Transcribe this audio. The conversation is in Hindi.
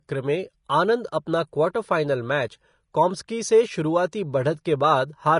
चक्र में आनंद अपना क्वार्टर फ़ाइनल मैच काम्स्की से शुरुआती बढ़त के बाद हार